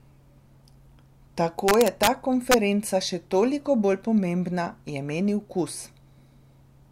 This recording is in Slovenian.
Tako je ta konferenca še toliko bolj pomembna, je menil Kus.